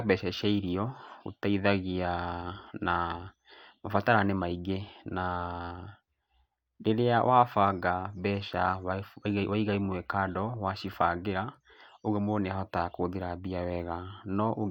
mbeca cia irio gũteithagia na mabatara nĩ maingĩ. Na rĩrĩa wabanga mbeca waiga imwe kando wacibangĩra, ũguo mũndũ nĩ ahotaga kũhũthĩra mbia wega. No